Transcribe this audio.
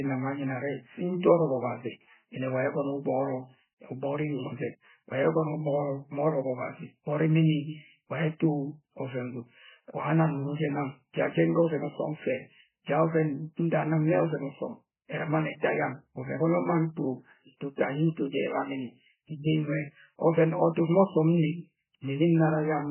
inam anyini, ma bakam ma be̱ inam anyini are se̱ nto o̱ro̱bo ọbazi ye̱ne̱wa aye ẹgọnọ o̱gbo̱go̱ro̱, ogbosoro eyens ọzeng wa aye ẹsonọ ọgbọ gọrọ ma ọrọbọ obazi Ọrimini wa aye eto ọven gwud. Wango ẹnani nnugo le̱ nans. Ja ien sa ọven ọsọm nfe, ja ọven nda nne oven osom e̱rɨmani eta yam. Egomo gọnọ ye nma nto ntuta, ye nto je ẹbanini. igbei nwe, ọdodma osom nne. Nne nni nara yam